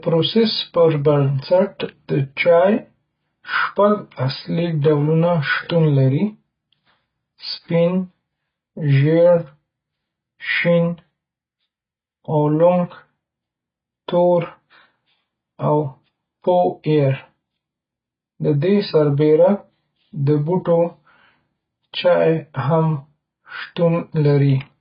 پروسس پر بنسټ د چای شپږ اصلي ډولونه شتون لري: سپین، ژیړ، شین، اوولونګ، تور، او پو-ایر. د دې سربیره، د بوټو چای هم شتون لري.